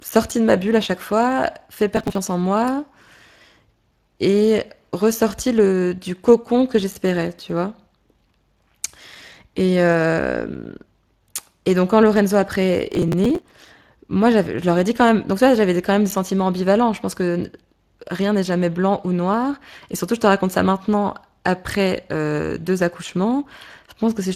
sorti de ma bulle à chaque fois, fait perdre confiance en moi, et ressorti du cocon que j'espérais, tu vois. Et... Euh, et donc quand Lorenzo après est né, moi, je leur ai dit quand même. Donc, ça, j'avais quand même des sentiments ambivalents. Je pense que rien n'est jamais blanc ou noir. Et surtout, je te raconte ça maintenant, après euh, deux accouchements. Je pense que si je